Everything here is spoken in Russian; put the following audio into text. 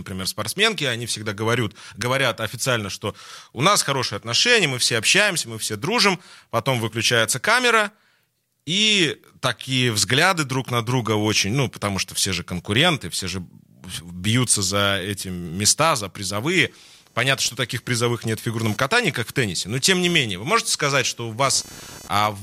например, спортсменки, они всегда говорят, говорят официально, что у нас хорошие отношения, мы все общаемся, мы все дружим, потом выключается камера, и такие взгляды друг на друга очень, ну, потому что все же конкуренты, все же бьются за эти места, за призовые. Понятно, что таких призовых нет в фигурном катании, как в теннисе, но тем не менее, вы можете сказать, что у вас, а в